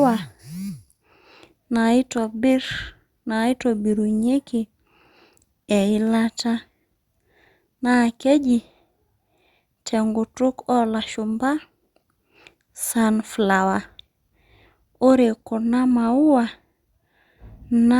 naitobir naitobirunyieki eilata naa keji tenkutuk olashumaba sunflower. Ore kuna maua naa